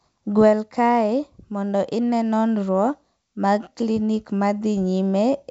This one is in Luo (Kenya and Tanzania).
Gwel kae mondo ine nonro mag klinik ma dhi nyime